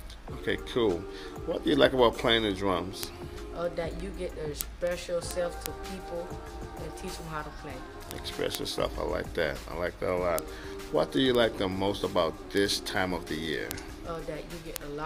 you like about playing the drums? Uh, that you get to express yourself to people and teach them how to play. Express yourself. I like that. I like that a lot. What do you like the most about this time of the year? Uh, that you get a lot